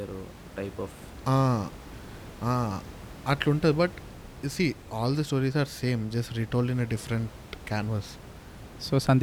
type of అట్లుంటుంది but see all the stories are same just retold in a different canvas so